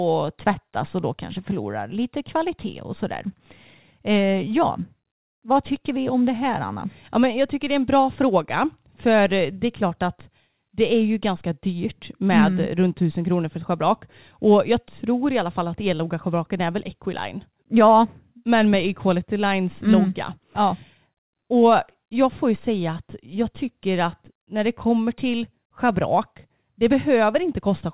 och tvättas och då kanske förlorar lite kvalitet och sådär. Eh, ja, vad tycker vi om det här Anna? Ja, men jag tycker det är en bra fråga. För det är klart att det är ju ganska dyrt med mm. runt tusen kronor för ett schabrak. Och jag tror i alla fall att eloga schabraken är väl Equiline. Ja. Men med Equality Lines mm. logga. Ja. Och jag får ju säga att jag tycker att när det kommer till schabrak, det behöver inte kosta